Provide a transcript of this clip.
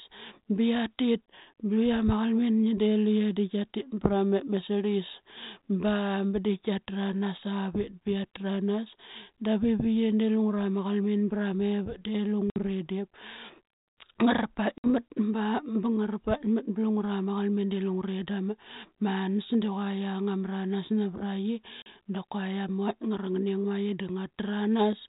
ba qia tit ba luqia ma qalmingi de luqe de kia tit mra ra ma srliqias ba ba de kia tranas avit ba qia tranas. Davi ye de lungura ma qalmin bra mevat de lungure diip ngara paikmat ba ba ngara paikmat ba lungura ma qalmin de lungure da ma manas de qua yiang ngamranas navra qi dap kua ama vaitk ngara nging ma da ngatrans